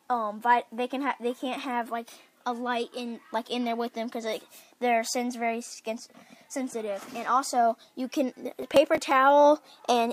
um, vi- they can have, they can't have like a light in like in there with them because like their skin's very skin sensitive. And also you can paper towel and